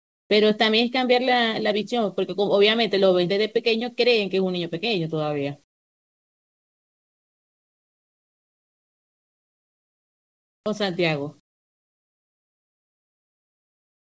Pero también es cambiar la, la visión, porque como obviamente los ven desde pequeño, creen que es un niño pequeño todavía, con Santiago.